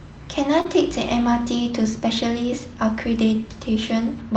can I take the M R T to Specialists Accreditation